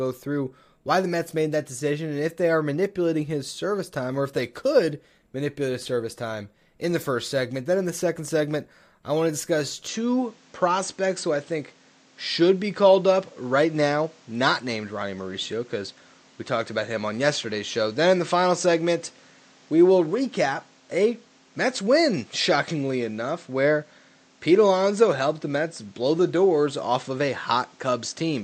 go through why the Mets made that decision and if they are manipulating his service time or if they could manipulative service time in the first segment. Then in the second segment, I want to discuss two prospects who I think should be called up right now, not named Ronny Mauricio, because we talked about him on yesterday's show. Then in the final segment, we will recap a Mets win, shockingly enough, where Pete Alonso helped the Mets blow the doors off of a hot Cubs team.